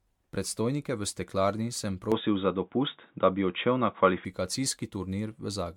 Predstojnike v steklarni sem prosil za dopust, da bi odšel na kvalifikacijski turnir v